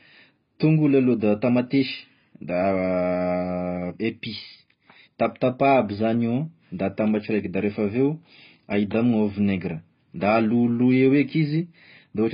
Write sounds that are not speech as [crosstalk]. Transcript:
tongolo aloha da tamatesy, da [hesitation] epices da tapitapaha aby zany io da atambatry raiky da rehefa aveo ahita amign'ao vinaigre da alolo eo eky izy, da ohatra